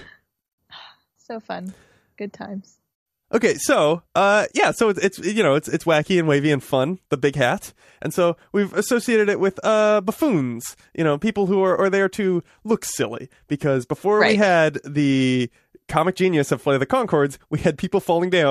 So fun. Good times. Okay, so uh, yeah, so it's, it's you know it's it's wacky and wavy and fun, the big hat, and so we've associated it with uh, buffoons, you know, people who are, are there to look silly. Because before right. we had the comic genius of Flight of the Conchords, we had people falling down